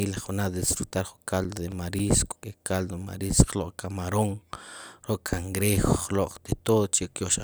kb'na' disfrutar ju caldo de marisco, ke caldo de marisco qloo'q camarón rk' cangrejo qlooq' de todo chi' lyoqxkaj